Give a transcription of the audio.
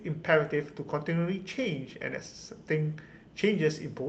imperative to continually change and accepting changes imposed